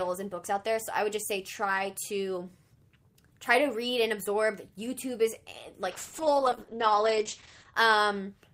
and books out there. So I would just say try to try to read and absorb. YouTube is eh, like full of knowledge. Um,